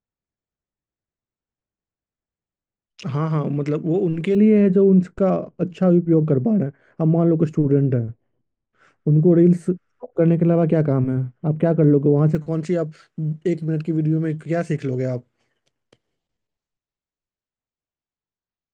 हाँ हाँ मतलब वो उनके लिए है जो उनका अच्छा उपयोग कर पा रहे हैं अब मान लो कि स्टूडेंट है उनको रील्स करने के अलावा क्या काम है आप क्या कर लोगे वहां से कौन सी आप एक मिनट की वीडियो में क्या सीख लोगे आप